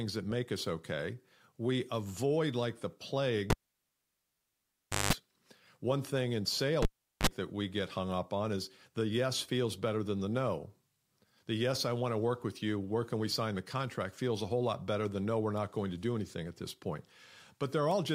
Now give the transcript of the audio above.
things that make us okay. We avoid, like the plague, one thing in sales think that we get hung up on is the yes feels better than the no. The yes, I want to work with you, where can we sign the contract feels a whole lot better than no, we're not going to do anything at this point. But they're all